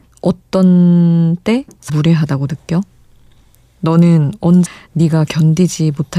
어떤 때 무례하다고 느껴? 너는 언제 네가 견디지